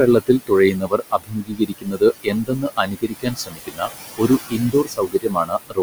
വെള്ളത്തിൽ തുഴയുന്നവർ അഭിമുഘീകരിക്കുന്നത് എന്തെന്ന് അനുകരിക്കാൻ ശ്രമിക്കുന്ന ഒരു ഇൻഡോർ സൗകര്യമാണ്